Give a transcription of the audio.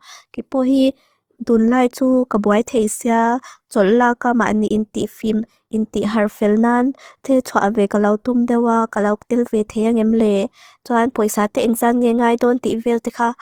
kipohi dunlai tsu kabuai te isa, tsola kã mãni in tifim, in tihar fil nan, te tsua ve kalau tum dewa, kalauk del ve te angem le. Tsoan poisaate in tsang nge ngaidon tifil tika